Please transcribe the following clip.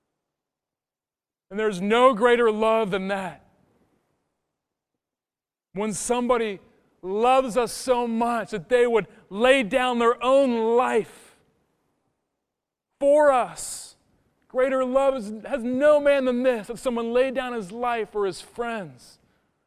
And there's no greater love than that. When somebody loves us so much that they would lay down their own life for us, greater love is, has no man than this that someone laid down his life for his friends.